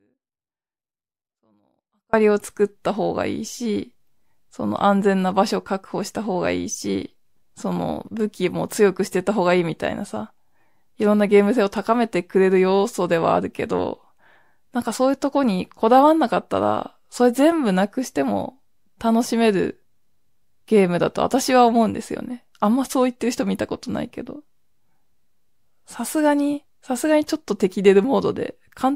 かりを作った方がいいし、その安全な場所を確保した方がいいし、その武器も強くしてた方がいいみたいなさ、いろんなゲーム性を高めてくれる要素ではあるけど、なんかそういうとこにこだわんなかったら、それ全部なくしても楽しめるゲームだと私は思うんですよね。あんまそう言ってる人見たことないけど。さすがに、さすがにちょっと敵出るモードで、簡